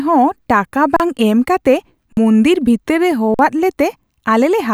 ᱦᱚᱸ ᱴᱟᱠᱟ ᱵᱟᱝ ᱮᱢ ᱠᱟᱛᱮ ᱢᱚᱱᱫᱤᱨ ᱵᱷᱤᱛᱟᱹᱨ ᱨᱮ ᱦᱚᱦᱚᱣᱟᱫ ᱞᱮᱛᱮ ᱟᱞᱮ ᱞᱮ